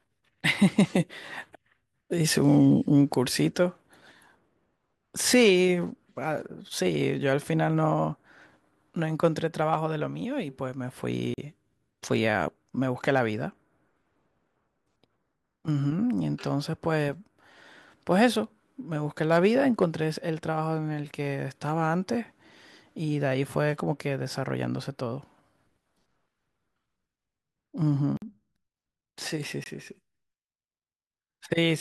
Hice un, un cursito. Sí, ah, sí, yo al final no. no encontré trabajo de lo mío y pues me fui, fui a, me busqué la vida. Ujú, Y entonces pues, pues eso, me busqué la vida, encontré el trabajo en el que estaba antes y de ahí fue como que desarrollándose todo. Ujú. Sí, sí, sí, sí. Sí,